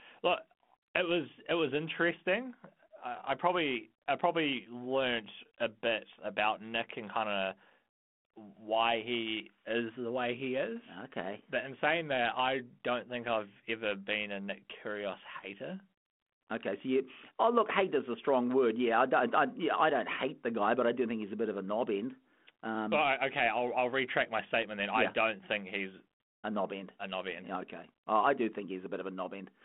look, it was it was interesting. I, I probably I probably learned a bit about Nick and kind of why he is the way he is. Okay. But in saying that, I don't think I've ever been a Nick Kyrgios hater. Okay, so you. Oh, look, hate is a strong word. Yeah, I don't. I, yeah, I don't hate the guy, but I do think he's a bit of a knob end. Um, well, okay, I'll, I'll retract my statement then. Yeah. I don't think he's a knob end. A knob end. Yeah, okay. Oh, I do think he's a bit of a knob end.